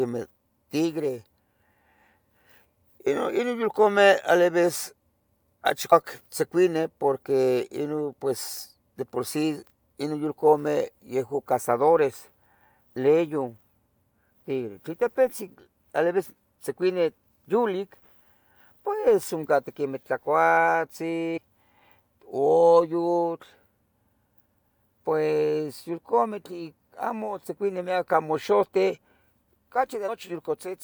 quemeh tigre, ino yulcameh tlalebis chicauac tzicuini porque ino pues de por si, ino yulcameh yehua cazadores, leyun, tigre, tle tepitzi tlalibis yulic pues onca quemeh tlacuatzin, ouyutl, pues yulcameh tlan amo tzicuinih miac amo uxohtih, cachi de nochi yulcatzitzi